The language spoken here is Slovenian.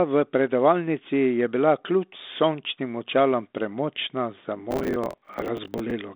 v predavalnici je bila kljub sončnim očalom premočna za mojo razbolelo